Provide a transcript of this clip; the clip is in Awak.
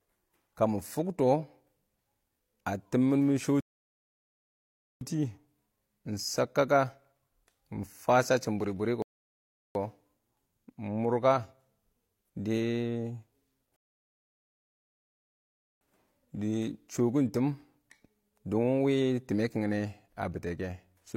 ka mɪ fʊktɔ a tɪmmɪn mɪ shoti, ɪng chak kaka ɪng fan shashɪm bwɪrɪ-bwɪr kɔ, ɪng mʊr ka dɪ-dɪ shɔkɪn tɪm dʊngʊm wɪɪn tɪmmɛ kɪngnɛ a bittɛ kɛ,